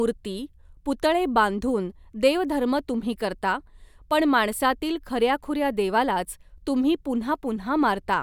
मुर्ती, पुतळे बांधुन देवधर्म तुम्ही करता, पण माणसातील खऱ्याखूऱ्या देवालाच तुम्ही पुन्हा पुन्हा मारता.